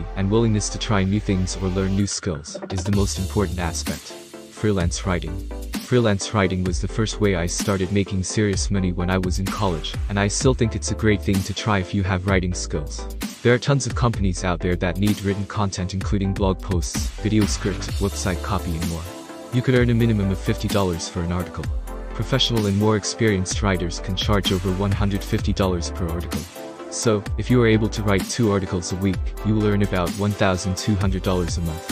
and willingness to try new things or learn new skills is the most important aspect. Freelance writing freelance writing was the first way I started making serious money when I was in college, and I still think it's a great thing to try if you have writing skills. There are tons of companies out there that need written content including blog posts, video script, website copy and more. You could earn a minimum of $50 for an article. Professional and more experienced writers can charge over $150 per article. So, if you are able to write two articles a week, you will earn about $1,200 a